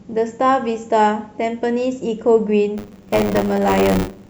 The Star Vista Tampines Eco Green and The Merlion